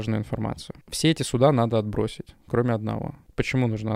важную информацию. Все эти суда надо отбросить, кроме одного. Почему нужно